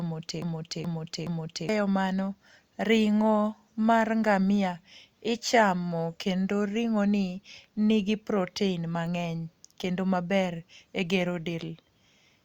mago, ring'o mar ngamia ichamo kendo ring'o ni nigi proten mang'eny kendo maber e gero del.